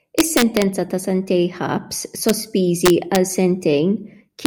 Is-sentenza ta' sentejn ħabs sospiżi għal sentejn